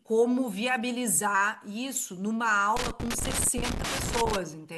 como viabilizar isso numa aula com 60 pessoas,